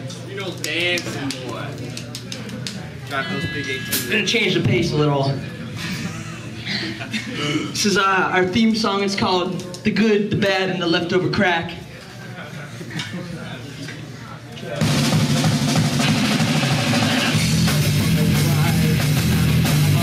You don't dance Gonna change the pace a little. This is uh, our theme song. It's called The Good, The Bad, and The Leftover Crack.